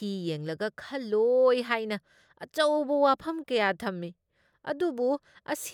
ꯌꯦꯡꯂꯒ ꯈꯜꯂꯣꯏ ꯍꯥꯏꯅ ꯑꯆꯧꯕ ꯋꯥꯐꯝ ꯀꯌꯥ ꯊꯝꯃꯤ, ꯑꯗꯨꯕꯨ